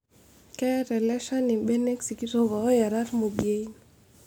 Keeta ele shani mbenek sikitok oo yerat mugien